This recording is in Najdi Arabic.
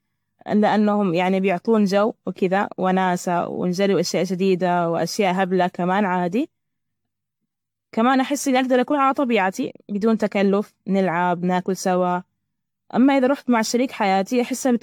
لأنهم يعني بيعطون جو وكدا وناسة، ونجرب أشياء جديدة، وأشياء هبلة كمان عادي، كمان أحس إني أجدر أكون على طبيعتي بدون تكلف نلعب ناكل سوا، أما إذا رحت مع شريك حياتي أحسها